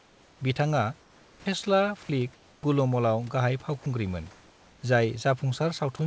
बिथाङा फेस्ला फ्लिक गुलुमलआव गाहाय फावखुंग्रिमोन, जाय जाफुंसार सावथुन